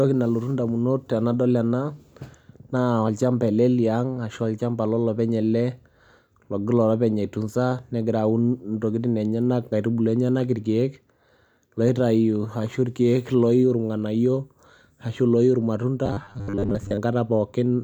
entoki nalotu indamunot tenadol ena naa olchamba ele liang' ashu olchamba lolopeny ele logira olopeny aitunza, negira aun intokitin enyenak inkaitubulu enyenak, irkeek loitayu ashu irkeek looyiu irng'anayio ashu looyiu irmatunda loinasi enkata pookin